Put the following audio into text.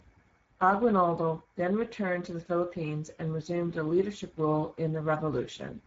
Aguinaldo then returned to the Philippines, and resumed a leadership role in the revolution.